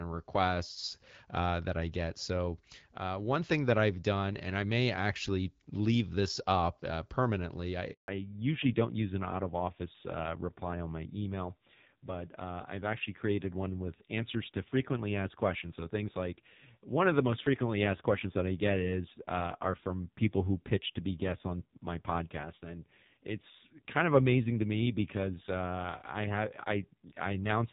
and requests that I get. So, one thing that I've done, and I may actually leave this up uh, permanently. I, I, usually don't use an out of office uh, reply on my email, but uh, I've actually created one with answers to frequently asked questions. So things like one of the most frequently asked questions that I get is uh, are from people who pitch to be guests on my podcast, and it's kind of amazing to me because uh, I have I I announced